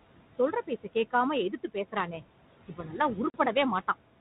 சொல்ற பேச்சை கேக்காம எதுத்து பேசறானே... இவனெல்லாம் உருப்படவே மாட்டான்...